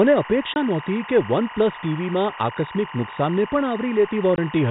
મને અપેક્ષા નહોતી કે વન પ્લસ ટીવીમાં આકસ્મિક નુકસાનને પણ આવરી લેતી વોરંટી